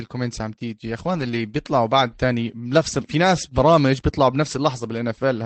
الكومنتس عم تيجي يا اخوان اللي بيطلعوا بعد تاني بنفس في ناس برامج بيطلعوا بنفس اللحظه بالان اف ال